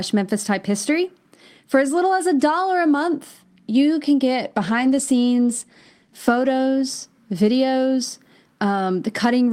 Memphis Type History. For as little as a dollar a month, you can get behind the scenes photos, videos, um, the cutting